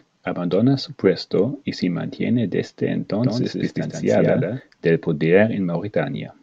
Abandona su puesto, y se mantiene desde entonces distanciada del poder en Mauritania.